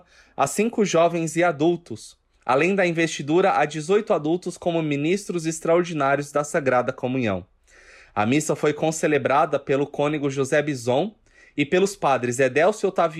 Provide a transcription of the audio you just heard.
a cinco jovens e adultos, além da investidura a 18 adultos como ministros extraordinários da Sagrada Comunhão. A missa foi concelebrada pelo cônego José Bison e pelos padres Edelcio